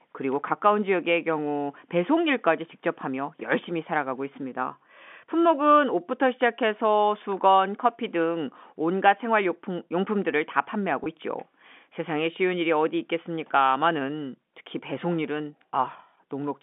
그리고 가까운 지역의 경우 배송 일까지 직접 하며 열심히 살아가고 있습니다. 품목은 옷부터 시작해서 수건, 커피 등 온갖 생활용품, 용품들을 다 판매하고 있죠. 세상에 쉬운 일이 어디 있겠습니까? 아마는 특히 배송일은, 아, 녹록치